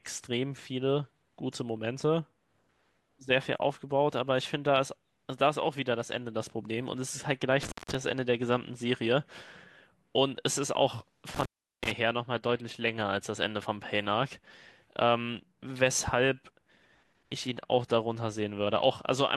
extrem viele gute Momente, sehr viel aufgebaut, aber ich finde, da ist, also da ist auch wieder das Ende das Problem und es ist halt gleichzeitig das Ende der gesamten Serie. Und es ist auch von her nochmal deutlich länger als das Ende von Pain Arc. Ähm, weshalb ich ihn auch darunter sehen würde. Auch, also einfach